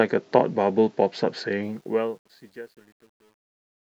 like A thought bubble pops up saying well she just A little girl who's hungry